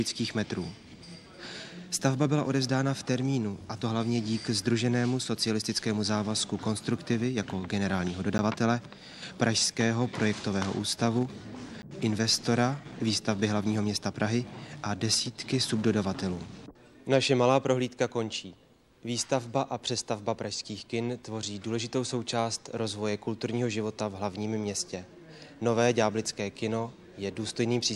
kubických metrů. Stavba byla odevzdána v termínu, a to hlavně díky združenému socialistickému závazku konstruktivy jako generálního dodavatele, Pražského projektového ústavu, investora výstavby hlavního města Prahy a desítky subdodavatelů. Naše malá prohlídka končí. Výstavba a přestavba pražských kin tvoří důležitou součást rozvoje kulturního života v hlavním městě. Nové ďáblické kino je důstojným